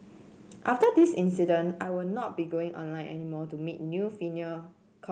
after this incident I will not be going online any more to meet new female